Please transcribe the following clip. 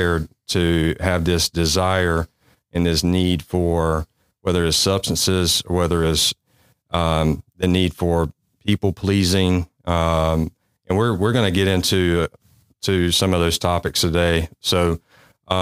to have this desire and this need for whether it's substances, or whether it's um, the need for people pleasing, um, and we're we're going to get into uh, to some of those topics today. So,